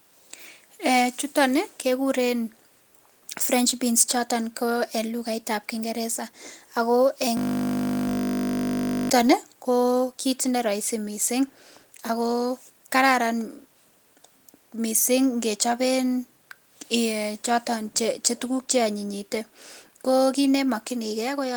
Ee chuton ii kekuren French beans choton ko en lukaitab kingereza ako en koroiton ko kit neroisi missing' , ako kararan missing' ingechoben choton tuguk cheonyinyite ko kit nemokyigee